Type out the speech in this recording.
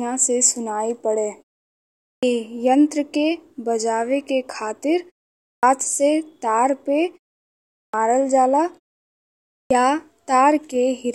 से सुनाई पड़े। ए यंत्र के बजाय के खातिर हाथ से तार पर मारल जा ला या तार के